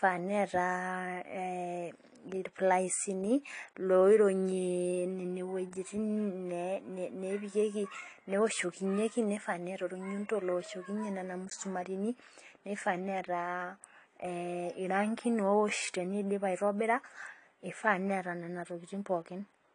neeta. ilplaisini loironyie. nene wuejitin neepikieki, neoshokinyeki. nifaa neeta olnyundo looshokinye Nena musumatini. nifaa neeta irankin oifaa nitobirie. ifaa neeta Nena tokitin pookin